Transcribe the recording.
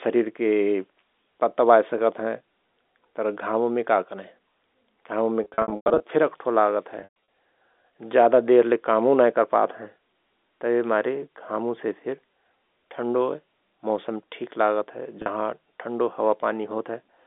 शरीरके तत्तबाय सकत हयं तर घामुमे का करयं घामुमे काम करत फिर अक्ठो लागत हय । जाधा देरले कामउ ना कर पात हयं । तहिमारे घामुसे फिर ठन्डुअय मौसम ठिक लागत हय । जहाँ ठन्डो हावापानी होत हय